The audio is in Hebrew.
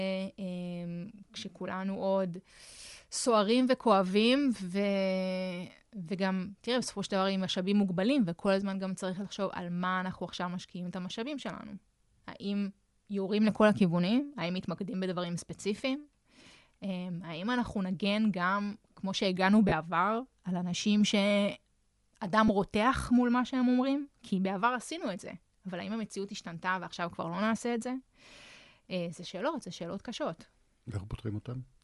אה, כשכולנו עוד סוערים וכואבים, ו... וגם, תראה, בסופו של דבר עם משאבים מוגבלים, וכל הזמן גם צריך לחשוב על מה אנחנו עכשיו משקיעים את המשאבים שלנו. האם יורים לכל הכיוונים? האם מתמקדים בדברים ספציפיים? אה, האם אנחנו נגן גם, כמו שהגענו בעבר, על אנשים שאדם רותח מול מה שהם אומרים? כי בעבר עשינו את זה. אבל האם המציאות השתנתה ועכשיו כבר לא נעשה את זה? אה, זה שאלות, זה שאלות קשות. ואיך פותרים אותן?